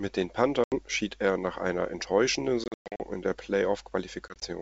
Mit den Panthern schied er nach einer enttäuschenden Saison in der Play-off Qualifikation